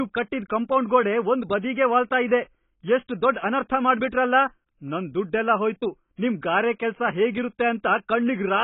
ಕಟ್ಟಿದ್ ಕಾಂಪೌಂಡ್ ಗೋಡೆ ಒಂದ್ ಬದಿಗೇ ವಾಲ್ತಾ ಇದೆ, ‌ಎಷ್ಟ್ ದೊಡ್ ಅನರ್ಥ ಮಾಡ್ಬಿಟ್ರಲ್ಲ! ನನ್ ದುಡ್ಡೆಲ್ಲ ಹೋಯ್ತು, ನಿಮ್ ಗಾರೆ ಕೆಲ್ಸ ಹೇಗಿರುತ್ತೆ ಅಂತ ಕಣ್ಣಿಗ್‌